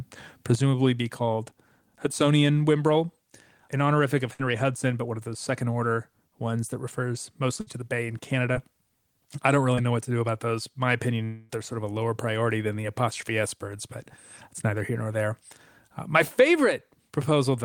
presumably be called Hudsonian Whimbrel, an honorific of Henry Hudson, but one of those second order ones that refers mostly to the bay in Canada. I don't really know what to do about those. My opinion they're sort of a lower priority than the apostrophe S birds, but it's neither here nor there. Uh, my favorite proposal, though,